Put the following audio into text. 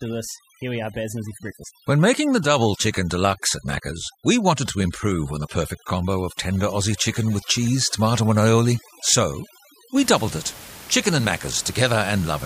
this. Here we are, Baz Nizzy for breakfast. When making the double chicken deluxe at Macca's, we wanted to improve on the perfect combo of tender Aussie chicken with cheese, tomato, and aioli. So, we doubled it. Chicken and Macca's together and loving